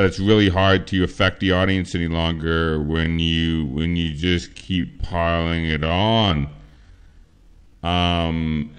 it's really hard to affect the audience any longer when you when you just keep piling it on. Um,